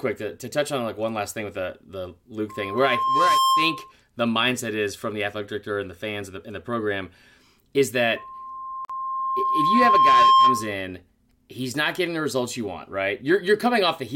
quick to, to touch on like one last thing with the the Luke thing, where I where I think the mindset is from the athletic director and the fans in the, and the program is that if you have a guy that comes in, he's not getting the results you want, right? You're, you're coming off the